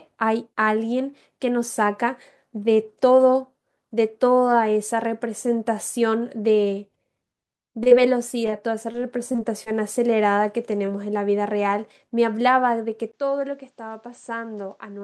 hay alguien que nos saca de todo, de toda esa representación de de velocidad, toda esa representación acelerada que tenemos en la vida real, me hablaba de que todo lo que estaba pasando a nuestro